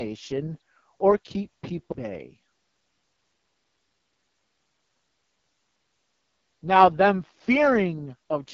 or keep people bay. Now, them fearing of